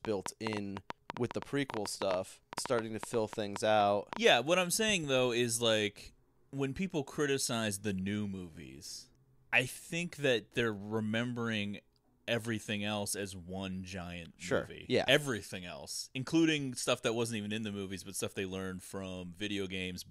built in with the prequel stuff, starting to fill things out. Yeah, what I'm saying though is like when people criticize the new movies, I think that they're remembering everything else as one giant sure. movie. Yeah. Everything else, including stuff that wasn't even in the movies, but stuff they learned from video games,